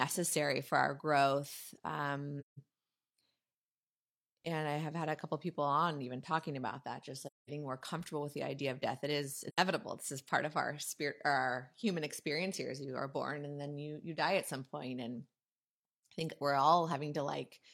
necessary for our growth. Um, and I have had a couple people on even talking about that, just getting more comfortable with the idea of death. It is inevitable. This is part of our spirit, our human experience here. As you are born and then you you die at some point, and I think we're all having to like